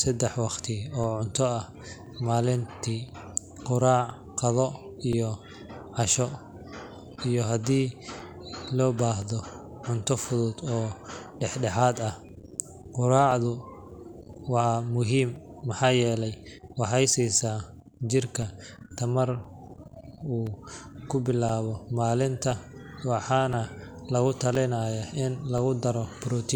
saddex waqti oo cunto ah maalintii quraac, qadada, iyo casho iyo haddii loo baahdo cunto fudud oo dhexdhexaad ah. Quraacdu waa muhiim maxaa yeelay waxay siisaa jirka tamar uu ku bilaabo maalinta, waxaana lagu talinayaa in lagu daro protein,